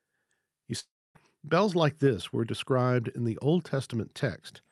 You bells like this were described in the Old Testament text